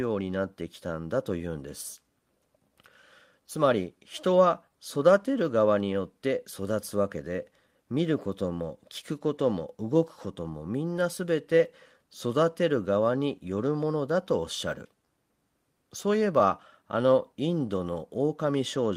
ようになってきたんだというんですつまり人は育てる側によって育つわけで見ることも聞くことも動くこともみんな全て育てる側によるものだとおっしゃるそういえばあのインドの狼少